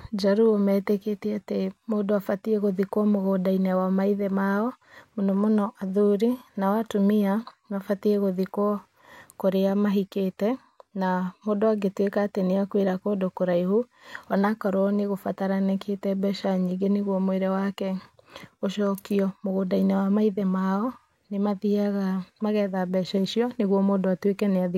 njaruo metĩkĩtie atĩ mũndũ abatiĩ gũthikwo thĩĩnĩe wa mũgũnda wa maithe mao mũno mũno athuri nao atumia mabatiĩ gũthĩkwo kũrĩa mahikĩte na mũndũ angĩtũĩka atĩ nĩakuĩra kũndũ kũraihu ona akorwo nĩgũbataranĩkĩte mbeca nyingĩ nĩgũo mũĩri wake ũcokio mũgũnda-inĩ wa maithe mao nĩmathiaga magetha mbeca icio nĩgũo mũndũ atũike nĩathikwo